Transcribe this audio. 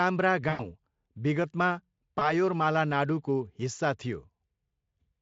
पेराम्ब्रा विगतमा 'पायोरमाला नाडु' को हिस्सा थियो।